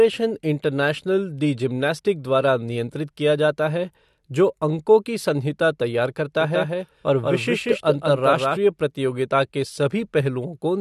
federation Internationale de Gymnastique द्वारा नियंत्रित किया जाता है, जो अंकों की संहिता तैयार करता है और विशिष्ट अंतरराष्ट्रीय प्रतियोगिता के सभी पहलुओं को